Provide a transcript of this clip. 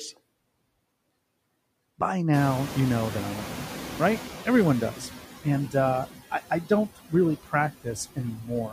By now, you know that I'm a lawyer, right? Everyone does. And, uh, I, I don't really practice anymore,